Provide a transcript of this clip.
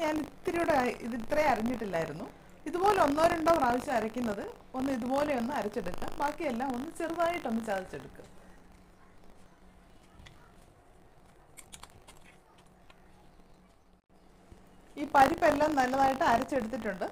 ഞാൻ കൂടെ ഇത് ഇത്രയും അരഞ്ഞിട്ടില്ലായിരുന്നു ഇതുപോലെ ഒന്നോ രണ്ടോ പ്രാവശ്യം അരയ്ക്കുന്നത് ഒന്ന് ഇതുപോലെ ഒന്ന് അരച്ചെടുക്കുക ബാക്കിയെല്ലാം ഒന്ന് ചെറുതായിട്ടൊന്ന് ചതച്ചെടുക്കുക ഈ പരിപ്പെല്ലാം നല്ലതായിട്ട് അരച്ചെടുത്തിട്ടുണ്ട്